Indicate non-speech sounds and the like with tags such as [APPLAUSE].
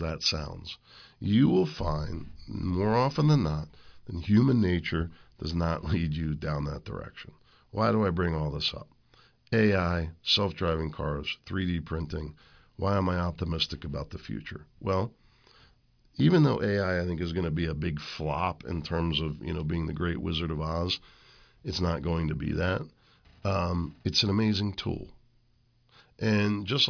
that sounds, you will find more often than not that human nature does not [LAUGHS] lead you down that direction. Why do I bring all this up? AI, self driving cars, 3D printing. Why am I optimistic about the future? Well, even though AI I think is going to be a big flop in terms of you know being the Great Wizard of Oz, it's not going to be that. Um, it's an amazing tool, and just